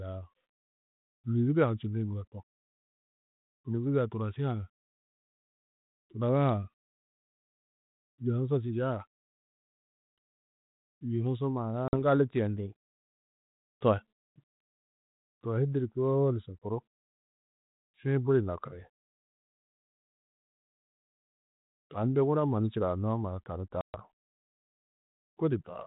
daaru. Mîzigã čindĩ muro to Mîzigã furançã, tudaga-ãšiĩ yunu yunu su maanã ŋgali tiyendi to. Tohi didi kôoli šopurú budi nakiri. Tani de wuna mannu čidaanoó ma tani daaru budi daaru